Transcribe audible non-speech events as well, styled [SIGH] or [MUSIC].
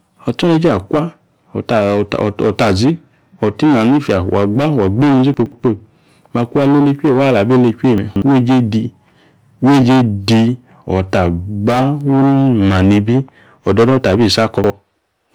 Otsoneje akwa O̱ta zi ota ina niefya wa gba wa gba imunzi kpoyi kpoyi. Makwa [UNINTELLIGIBLE] alabo olechu eeyi me̱ weeje di, weeje di